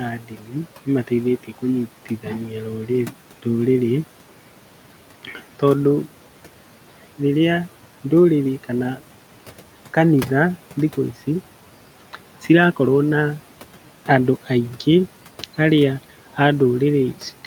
a ndini nĩmateithĩtie kũnyitithania ndũrĩrĩ, tondũ rĩrĩa ndũrĩrĩ kana kanitha thikũ ici cirakorwo na andũ aingĩ arĩa a ndũrĩrĩ